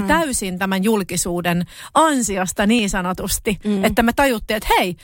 mm. täysin tämän julkisuuden ansiosta niin sanotusti, mm. että me tajuttiin, että hei,